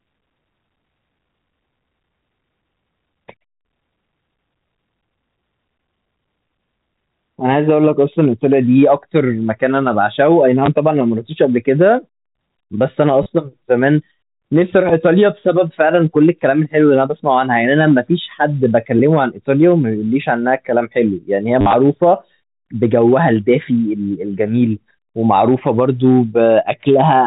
انا عايز اقول لك اصلا ايطاليا دي اكتر مكان انا بعشقه اي نعم طبعا انا ما رحتش قبل كده بس انا اصلا من زمان نفسي اروح ايطاليا بسبب فعلا كل الكلام الحلو اللي انا بسمعه عنها يعني انا ما فيش حد بكلمه عن ايطاليا وما بيقوليش عنها كلام حلو يعني هي معروفه بجوها الدافي ال- الجميل ومعروفه برضو باكلها